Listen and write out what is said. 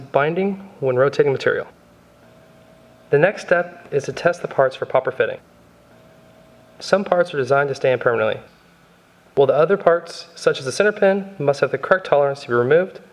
binding when rotating material. The next step is to test the parts for proper fitting. Some parts are designed to stand permanently, while the other parts, such as the center pin, must have the correct tolerance to be removed,